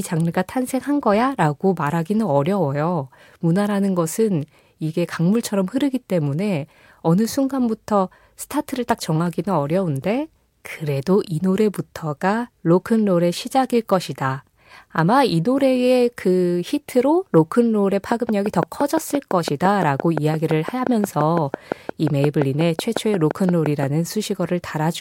장르가 탄생한 거야 라고 말하기는 어려워요. 문화라는 것은 이게 강물처럼 흐르기 때문에 어느 순간부터 스타트를 딱 정하기는 어려운데 그래도 이 노래부터가 로큰롤의 시작일 것이다. 아마 이 노래의 그 히트로 로큰롤의 파급력이 더 커졌을 것이다 라고 이야기를 하면서 이 메이블린의 최초의 로큰롤이라는 수식어를 달아준